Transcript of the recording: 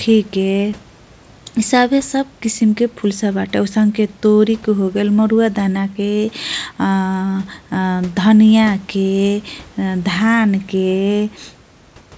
के सब सब किसिम के फूल सब बा तोरी के धनिया के धन के आउंसके